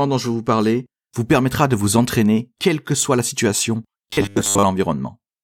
dont je vais vous parler vous permettra de vous entraîner quelle que soit la situation, quel que soit l'environnement.